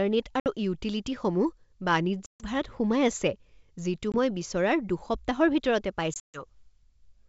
Internet আৰু ইউটিলিটিসমূহ বাণিজ্যিক ভাৰাত সোমাই আছে যিটো মই বিচৰাৰ দুসপ্তাহৰ ভিতৰতে পাইছিলো।